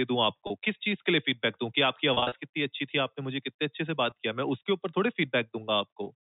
दे दूं आपको किस चीज के लिए फीडबैक दूं कि आपकी आवाज कितनी अच्छी थी आपने मुझे कितने अच्छे से बात किया मैं उसके ऊपर थोड़े फीडबैक दूंगा आपको